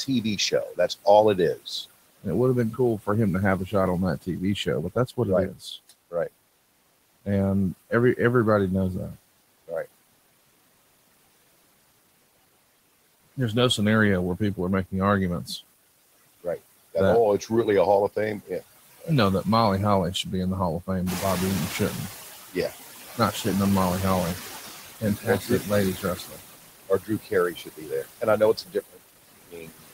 TV show. That's all it is. And it would have been cool for him to have a shot on that TV show, but that's what right. it is. Right. And every everybody knows that. Right. There's no scenario where people are making arguments. Right. That, that oh, it's really a Hall of Fame. Yeah no, that Molly Holly should be in the Hall of Fame, but Bobby Eaton shouldn't. Yeah. Not shitting on Molly Holly. Fantastic Drew- ladies wrestler. Or Drew Carey should be there. And I know it's a different wing